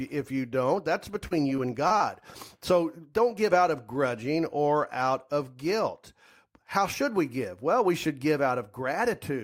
you if you don't. That's between you and God. So don't give out of grudging or out of guilt. How should we give? Well, we should give out of gratitude.